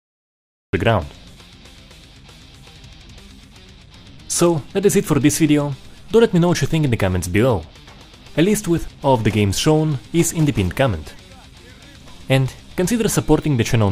the ground. So that is it for this video, do let me know what you think in the comments below. A list with all of the games shown is in the pinned comment. And consider supporting the channel